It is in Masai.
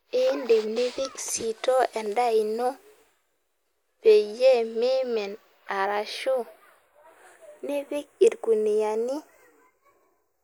Indim nipik sitoo endaa ino peyieu mimin arashu nipik irkuniani,